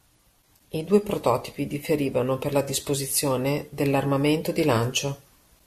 I due prototipi differivano per la disposizione del'armamento di lancio.